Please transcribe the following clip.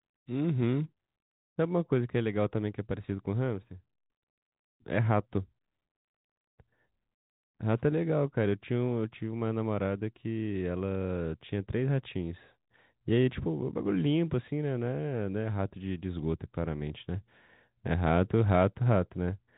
Uhum. Sabe uma coisa que é legal também que é parecido com hamster? É rato. Rato é legal, cara. Eu tinha, um- eu tive uma namorada que ela tinha três ratinhos. E aí, tipo, o bagulho limpo, assim, né? Não é, não é rato de, de esgoto, claramente, né? É rato, rato, rato, né?